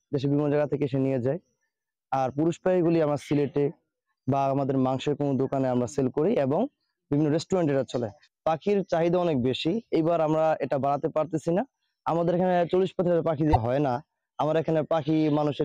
দেশে বিভিন্ন জায়গা থেকে এসে নিয়ে যাই আর পুরুষ পাখিগুলি আমার সিলেটে বা আমাদের মাংসের কোনো দোকানে আমরা সেল করি এবং বিভিন্ন রেস্টুরেন্ট এটা চলে পাখির চাহিদা অনেক বেশি এবার আমরা এটা বাড়াতে পারতেছি না আমাদের এখানে চল্লিশ পঁচিশ পাখি দিয়ে হয় না আমার এখানে পাখি মানুষের